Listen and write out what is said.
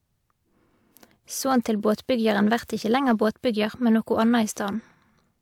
Son til båtbyggjaren vert ikkje lenger båtbyggjar, men noko anna i staden.